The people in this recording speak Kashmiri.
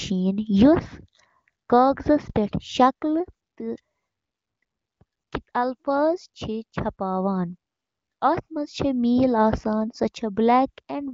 پٲدٕ کرنہٕ خٲطرٕ بجلی ہنٛد استعمال کران یُس روٹی ٹوسٹس منٛز براؤن چُھ کران۔ ٹوسٹر اوون چِھ برقی